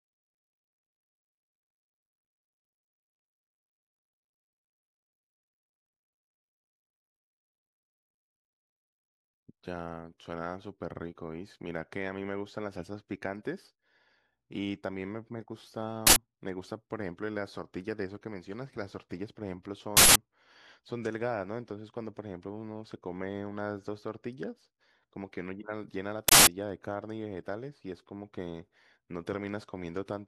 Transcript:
Ya suena súper rico, ¿oís? Mira que a mí me gustan las salsas picantes. Y también me, me gusta, me gusta, por ejemplo, las tortillas de eso que mencionas, que las tortillas, por ejemplo, son, son delgadas, ¿no? Entonces, cuando, por ejemplo, uno se come unas dos tortillas, como que uno llena, llena la tortilla de carne y vegetales y es como que no terminas comiendo